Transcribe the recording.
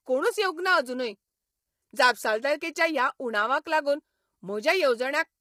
कोणूच येवंकना अजूनय. जापसालदारकेच्या ह्या उणावाक लागून म्हज्या येवजण्यांक